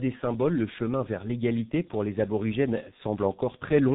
des symboles, le chemin vers l'égalité pour les aborigènes semble encore très long.